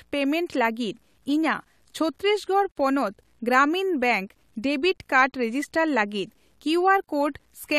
payment ᱞᱟᱹᱜᱤᱫ ᱤᱧᱟᱜ ᱪᱷᱚᱛᱛᱤᱥᱜᱚᱲ ᱯᱚᱱᱚᱛ Gramin bank debit card register ᱞᱟᱹᱜᱤᱫ ᱠᱤᱭᱩ ᱟᱨ ᱠᱳᱰ ᱮᱥᱠᱮᱱ